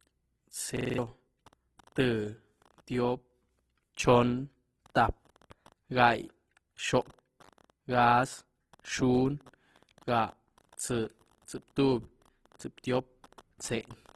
Cero, tïé, tyop, chon, táp, gai, xop, gáz, xuun, gá, tzë, tzëtuby, tzëptyiop, tzeny.